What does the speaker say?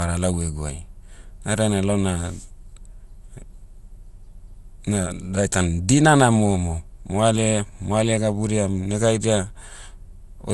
vara lau egu'ai. Na dainai launa, na, vaitan dina na momo, moale- moale gabudiam nega haidia, oi